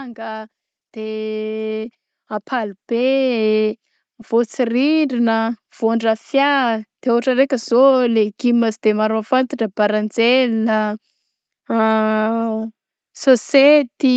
de ampalibe, vaotsirindrina vaondrafia, de ôhatra ndraika zao legioma sy de maro mafantatra baranjely a sôsety.